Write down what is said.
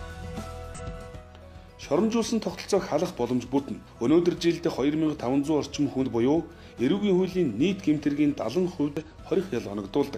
шоромжуулсан тогтолцоог халах боломж бүрдэнэ. Өнөөдөр жилдээ 2500 орчим хүнд буюу эрүүгийн хуулийн нийт гэмтэргийн 70%-д хорих ял оногдуулдаг.